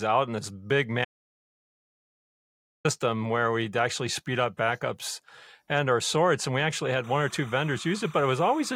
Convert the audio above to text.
out in this big, massive system where we'd actually speed up backups and our sorts. And we actually had one or two vendors use it, but it was always a